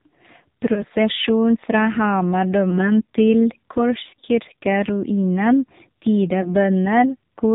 Prosesjon fra Hamardomen til korskirkeruinen, tidebønner,